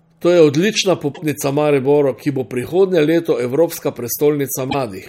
To je odlična popotnica Mariboru, ki bo prihodnje leto Evropska prestolnica mladih.